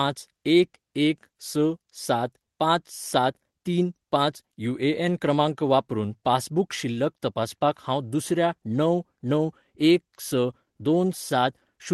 पांच एक एक स सात पांच सात तीन पांच युएएन क्रमांक वापरून पासूबक शिल्लक तपासपाक हांव दुसऱ्या णव णव एक स दोन सात